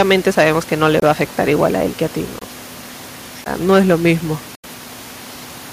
obviamente sabemos que no le va a afectar igual a él que a ti, ¿no? O sea, no es lo mismo.